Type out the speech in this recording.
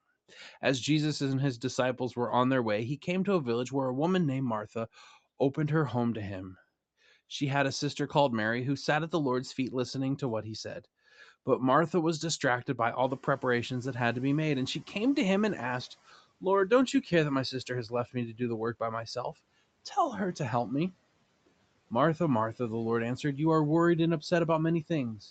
As Jesus and his disciples were on their way, he came to a village where a woman named Martha opened her home to him. She had a sister called Mary who sat at the Lord's feet listening to what he said. But Martha was distracted by all the preparations that had to be made, and she came to him and asked, Lord, don't you care that my sister has left me to do the work by myself? Tell her to help me. Martha, Martha, the Lord answered, You are worried and upset about many things,